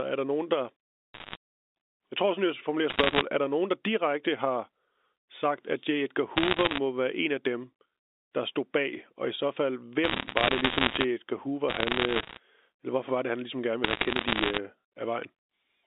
er der nogen, der... Jeg tror også, jeg formulerer spørgsmålet. Er der nogen, der direkte har sagt, at J. Edgar Hoover må være en af dem, der stod bag, og i så fald, hvem var det ligesom J. Edgar Hoover, han, øh, eller hvorfor var det, han ligesom gerne ville have Kennedy øh, af vejen?